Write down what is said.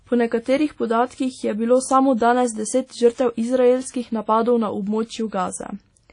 Po nekaterih podatkih je bilo samo danes deset žrtev izraelskih napadov na območju Gaze.